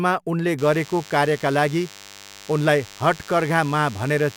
उनले गरेको कार्यका लागि उनलाई हटकर्घा माँ भनेर